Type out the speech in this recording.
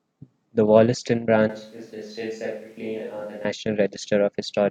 The Wollaston Branch is listed separately on the National Register of Historic